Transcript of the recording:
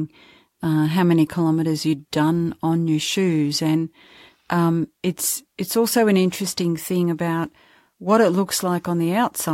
uh, how many kilometres you'd done on your shoes. And um, it's, it's also an interesting thing about what it looks like on the outside